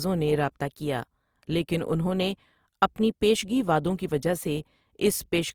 نے رابطہ کیا، لیکن انہوں نے اپنی پیشگی وعدوں کی وجہ سے اس پیشکش